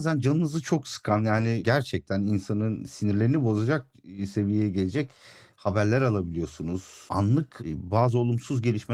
bazen canınızı çok sıkan yani gerçekten insanın sinirlerini bozacak seviyeye gelecek haberler alabiliyorsunuz. Anlık e, bazı olumsuz gelişmeler